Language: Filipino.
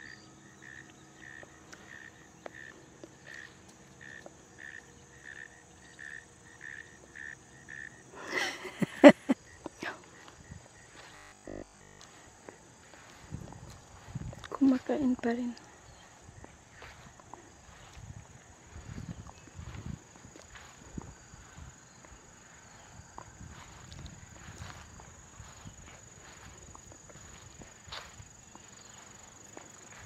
kumakain pa rin